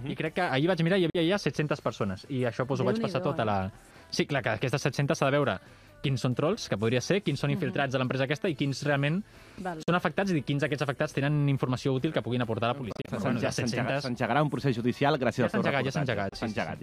i mhm. crec que ahir vaig mirar i hi havia ja 700 persones. I això pues, ho vaig passar tota la... Eh. Sí, clar, que aquestes 700 s'ha de veure quins són trolls, que podria ser, quins són mhm. infiltrats de l'empresa aquesta i quins realment Val. són afectats i quins d'aquests afectats tenen informació útil que puguin aportar a la policia. S'engegarà bueno, ja 700... un procés judicial gràcies ja al teu reportatge. Ja s'ha engegat, ja s'ha engegat.